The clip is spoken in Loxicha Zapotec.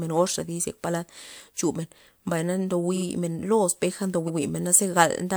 men goxa palad chumen, mbay na ndo jwi'men lo espej ndo jwimen naze gal nda